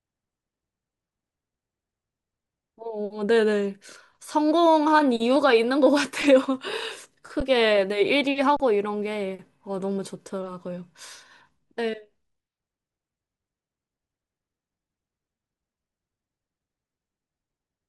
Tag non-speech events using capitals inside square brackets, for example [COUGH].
어, 네네. 성공한 이유가 있는 것 같아요. [LAUGHS] 크게 네, 1위 하고 이런 게 어, 너무 좋더라고요. 네.